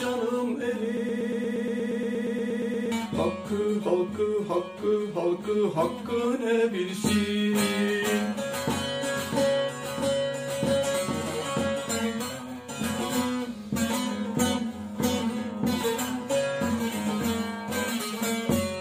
canım eline Hakkı halkı hakkı halkı hakkı ne bilsin